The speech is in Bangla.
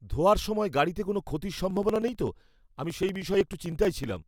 ধোয়ার সময় গাড়িতে কোনও ক্ষতির সম্ভাবনা নেই তো? আমি সেই বিষয়ে একটু চিন্তায় ছিলাম।